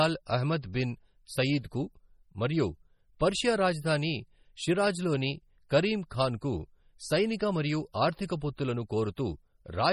Hilal Ahmad bin సయీద్కు మరియు Persia రాజధాని షిరాజ్లోని కరీం ఖాన్కు సైనిక మరియు ఆర్థిక పొత్తులను కోరుతూ